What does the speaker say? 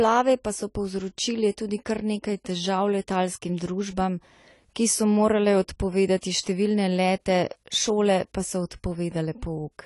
Poplave pa so povzročile tudi kar nekaj težav letalskim družbam, ki so morale odpovedati številne lete, šole pa so odpovedale pouk.